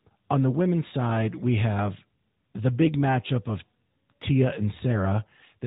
on the women's side, we have the big matchup of Tia and Sarah